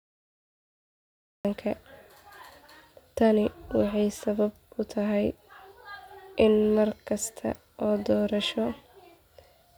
deegaanka. Tani waxay sabab u tahay in mar kasta oo doorasho